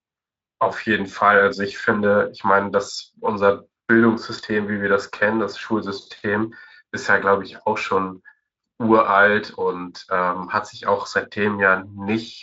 Auf jeden Fall. Also ich finde, ich meine, dass unser Bildungssystem, wie wir das kennen, das Schulsystem, ist ja, glaube ich, auch schon uralt und ähm, hat sich auch seitdem ja nicht